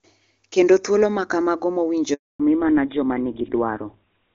Kendo thuolo maka mago mowinjore omi mana joma ni gi dwaro.